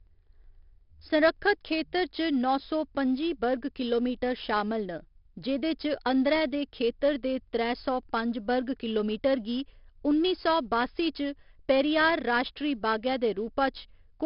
संरक्षत खेतर च नौ सौ पं'जी वर्ग किलोमीटर शामल न, जेह्‌‌दे च अंदरै दे खेतर दे त्रै सौ पंज वर्ग किलोमीटर गी उन्नी सौ बास्सी च पेरियार राश्ट्री बागै दे रूपा च